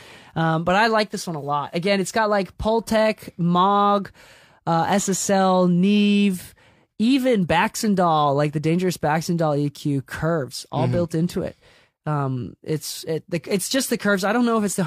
Um, but I like this one a lot. Again, it's got like Pultec, Moog, uh, SSL, Neve, even Baxandall, like the dangerous Baxandall EQ curves, all mm-hmm. built into it. Um, it's it the, it's just the curves. I don't know if it's the